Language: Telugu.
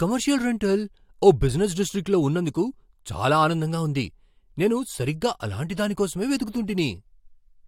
కమర్షియల్ రెంటల్ ఓ బిజినెస్ డిస్ట్రిక్ట్లో ఉన్నందుకు చాలా ఆనందంగా ఉంది. నేను సరిగ్గా అలాంటి దాని కోసమే వెతుకుతుంటిని.